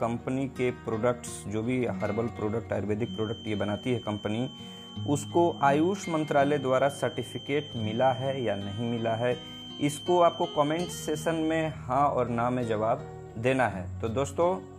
company के products जो भी हर्बल प्रोडक्ट आयुर्वेदिक प्रोडक्ट ये बनाती है कंपनी उसको आयुष मंत्रालय द्वारा सर्टिफिकेट मिला है या नहीं मिला है इसको आपको कमेंट सेशन में हाँ और ना में जवाब देना है तो दोस्तों